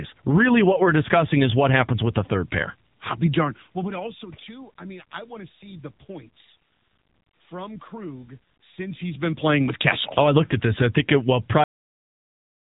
Really, what we're discussing is what happens with the third pair. I'll be darned. Well, but also too, I mean, I want to see the points from Krug since he's been playing with Kessel. Oh, I looked at this. I think it well prior his